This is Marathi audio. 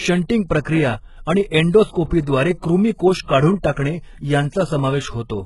शंटिंग प्रक्रिया आणि अँडोस्कोपीद्वारे कृमीकोष काढून टाकणे यांचा समावेश होतो.